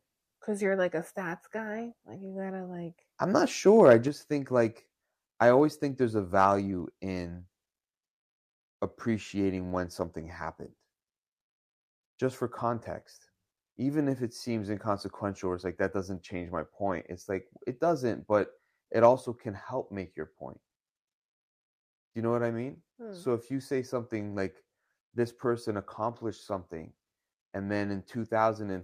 because you're like a stats guy like you gotta like i'm not sure i just think like i always think there's a value in appreciating when something happened just for context even if it seems inconsequential or it's like that doesn't change my point it's like it doesn't but it also can help make your point do you know what i mean hmm. so if you say something like this person accomplished something and then in 2005,